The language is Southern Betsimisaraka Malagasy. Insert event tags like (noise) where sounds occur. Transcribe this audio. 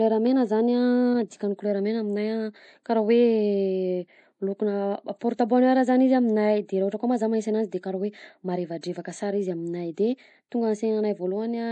kolera mena zany dikan'ny kolera mena aminahy karaha hoe (hesitation) lokona porte bonheur zany izy aminahy de raha ohatra koa moa zah mahita ananjy de karaha hoe marevadrevaka sara izy aminahy de tonga ansaina anahy voalohany a